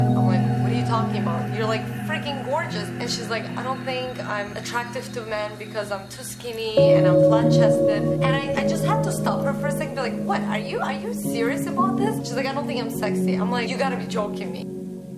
I'm like, what are you talking about? You're like freaking gorgeous. And she's like, I don't think I'm attractive to men because I'm too skinny and I'm flat chested. And I, I just had to stop her for a second, be like, what? Are you are you serious about this? She's like, I don't think I'm sexy. I'm like, you gotta be joking me.